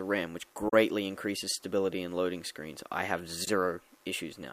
of RAM, which greatly increases stability and loading screens. I have zero issues now.